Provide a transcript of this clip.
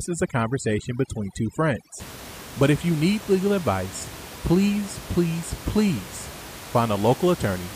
as a conversation between two friends. But if you need legal advice, please, please, please find a local attorney